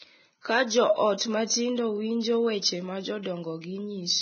Ka jo ot matindo winjo weche ma jodongogi nyiso,